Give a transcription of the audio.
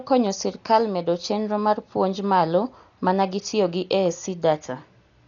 konyo sirkal medo chenro mar puonj malo mana gi tiyo gi ASC data?